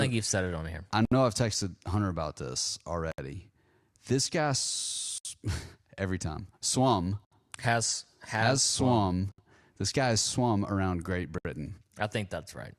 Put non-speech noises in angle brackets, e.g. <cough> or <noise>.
think you've said it on here. I know I've texted Hunter about this already. This guy's. <laughs> every time. Swum has has, has swum. swum. This guy has swum around Great Britain. I think that's right.